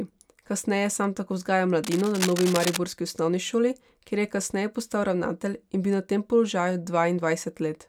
kasneje sam tako vzgajal mladino na novi mariborski osnovni šoli, kjer je kasneje postal ravnatelj in bil na tem položaju dvaindvajset let.